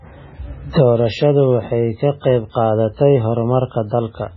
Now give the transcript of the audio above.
Doorashadu waxay ka qayb qaadatay horumarka dalka.